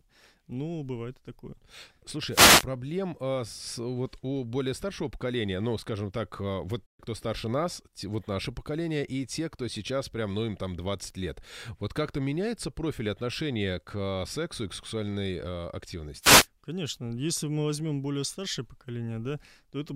Ну, бывает и такое. Слушай, а проблем а, с, вот у более старшего поколения, ну, скажем так, а, вот кто старше нас, те, вот наше поколение, и те, кто сейчас прям, ну, им там 20 лет. Вот как-то меняется профиль отношения к а, сексу и к сексуальной а, активности? — Конечно, если мы возьмем более старшее поколение, да, то это